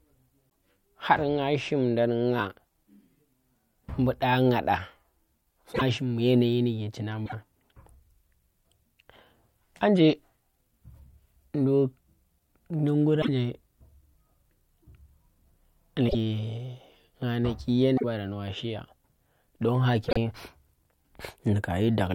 har ga shim nda, naah, mbu da ngah da, ko ngah shim yanayi ngike. Chin a Aje mbu mbu jim- ngurranje dnuke nkanaki yanayi barang wa shiya dung hakime ndi kayi